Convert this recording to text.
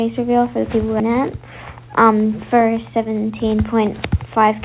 face reveal for the people who it. Um for 17.5k